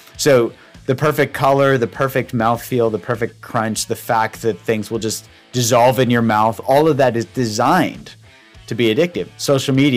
So the perfect color, the perfect mouthfeel, the perfect crunch, the fact that things will just dissolve in your mouth, all of that is designed to be addictive. Social media,